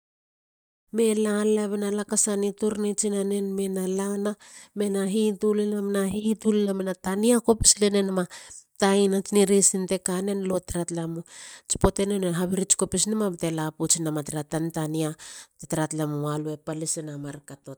be lana bena lakasa ne torinen. i torina tsinanen. bena lana bena hitulina. be na hitulina. be na tania kopiselene nama tayina generation te kanen lo tara lala mo ats poateni ena habirits kopis nama bate la pouts nama tara tantania te tara talemowalu e palisina mar kato